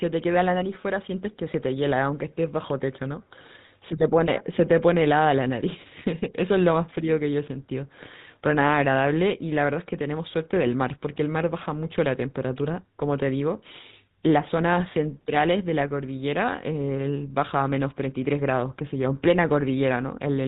se te queda la nariz fuera, sientes que se te hiela, aunque estés bajo techo, ¿no? Se te pone, se te pone helada la nariz. Eso es lo más frío que yo he sentido. Pero nada, agradable. Y la verdad es que tenemos suerte del mar, porque el mar baja mucho la temperatura, como te digo. En las zonas centrales de la cordillera eh, baja a menos 33 grados, qué sé yo, en plena cordillera, ¿no? En, en